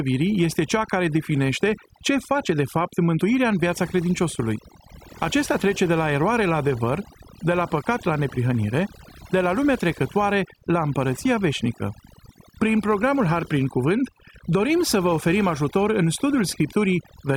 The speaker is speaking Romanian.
izbăvirii este cea care definește ce face de fapt mântuirea în viața credinciosului. Acesta trece de la eroare la adevăr, de la păcat la neprihănire, de la lumea trecătoare la împărăția veșnică. Prin programul Har prin Cuvânt, dorim să vă oferim ajutor în studiul Scripturii